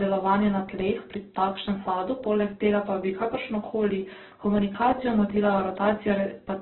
delovanje na tleh, pri takšnem hladu, poleg tega pa bi kakršno koli komunikacijo motila rotacija